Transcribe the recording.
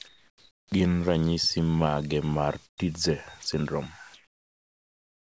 Gin ranyisi mage mar Tietze syndrome?